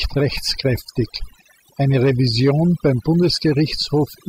nicht rechtskräftig, eine Revision beim Bundesgerichtshof